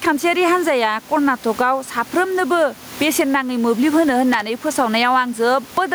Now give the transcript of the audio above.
राजखान्थियारि हानजाया कर्नाटकआव साफ्रोमनोबो बेसेन नाङै मोब्लिब होनो होन्नानै फोसावनायाव आं जोबोद